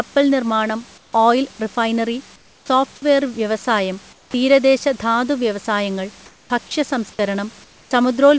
കപ്പല്‍നിര്‍മ്മാണം, oil refinery, software വ്യവസായം, തീരദേശ ധാതുവ്യവസായങ്ങൾ, ഭക്ഷ്യസംസ്ക്കരണം,